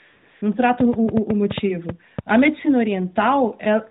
não trata o, o o motivo. A medicina oriental é, é